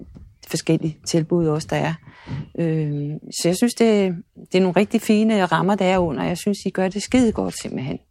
forskellige tilbud også, der er. Øh, så jeg synes, det, det er nogle rigtig fine rammer, der er under. Jeg synes, I gør det skide godt simpelthen.